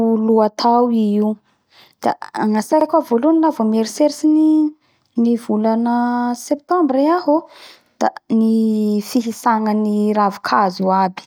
loa tao i io da gnatsaiko ao voalohany la vo mieritseritsy ny ny volana Septembre iaho o da ny fihitsagnany ny ravikazo aby